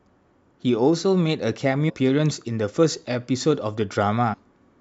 he also made a cameo appearance in the first episode of the drama